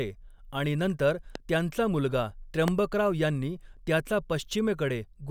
आणि नंतर त्यांचा मुलगा त्र्यंबकराव यांनी त्याचा पश्चिमेकडे